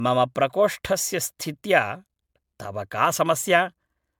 मम प्रकोष्ठस्य स्थित्या तव का समस्या?